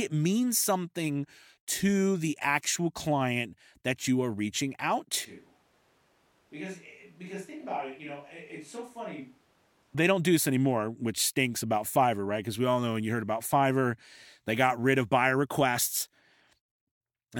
it mean something to the actual client that you are reaching out to because eh, because think about it you know it's so funny they don't do this anymore, which stinks about Fiverr, right? Because we all know and you heard about Fiverr, they got rid of buyer requests and